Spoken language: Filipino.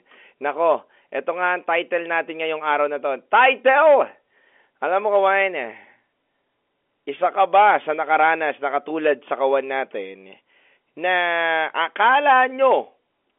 nako, eto nga ang title natin ngayong araw na to. Title! Alam mo kawan, isa ka ba sa nakaranas na katulad sa kawan natin na akala nyo